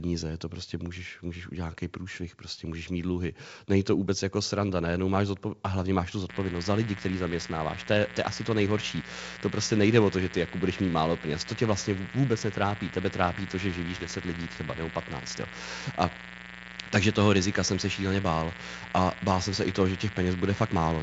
peníze, to prostě můžeš, můžeš udělat nějaký průšvih, prostě můžeš mít dluhy. Není to vůbec jako sranda, ne? máš zodpov- a hlavně máš tu zodpovědnost za lidi, který zaměstnáváš. To je, to je asi to nejhorší. To prostě nejde o to, že ty jako budeš mít málo peněz. To tě vlastně vůbec netrápí. Tebe trápí to, že živíš 10 lidí třeba nebo 15. Jo. A takže toho rizika jsem se šíleně bál. A bál jsem se i toho, že těch peněz bude fakt málo,